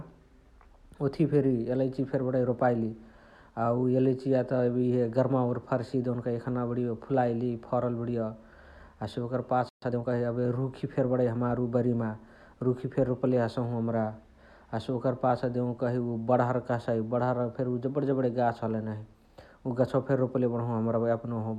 ओथिफेरी एलाईची फेर बणइ रोपाइली । उअ एलाईचियात एबे इहे गर्मावाओरी फर्सिय देउन्कही । एखना बणिय फुलाईली फरल बणिय । हसे ओकर पाछा देउकही एबे रुखी फेर बणै उ हमार बारीमा । रुखी फेर रोपले हसहु हमरा । हसे ओकर पाछा देउकही उ बणहर कहसाइ । बणहर फेर जबण जबणे गाछ हलही नाही । उ गछवा फेरी रोपले बणहु यापन ओहवा